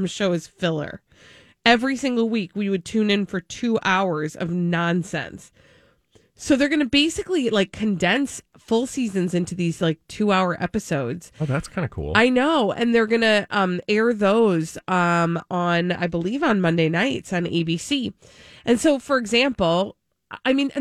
show is filler? every single week we would tune in for two hours of nonsense. So they're going to basically like condense full seasons into these like two hour episodes. Oh, that's kind of cool. I know, and they're going to um, air those um, on, I believe, on Monday nights on ABC. And so, for example, I mean, and